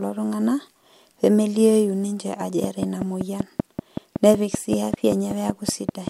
tung'anak, pemelioi ninche ajo eta ina moyian. Nepik si afya enye peeku sidai.